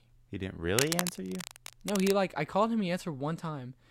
He didn't really answer you. No, he like I called him. He answered one time.